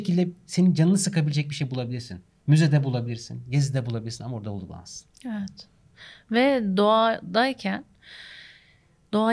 şekilde senin canını sıkabilecek bir şey bulabilirsin. Müzede bulabilirsin, gezide bulabilirsin ama orada uygulansın. Evet. Ve doğadayken doğaya